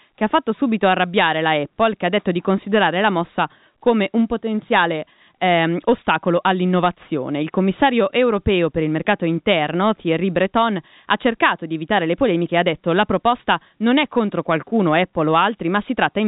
che ha fatto subito arrabbiare la Apple, che ha detto di considerare la mossa come un potenziale ehm, ostacolo all'innovazione. Il commissario europeo per il mercato interno, Thierry Breton, ha cercato di evitare le polemiche e ha detto la proposta non è contro qualcuno, Apple o altri, ma si tratta